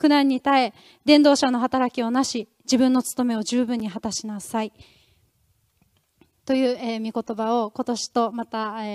苦難に耐え伝道者の働きをなし自分の務めを十分に果たしなさいという、えー、御言葉を今年とまた、